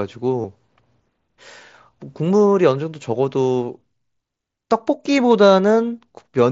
좋아해가지고, 뭐 국물이 어느 정도 적어도 떡볶이보다는 국-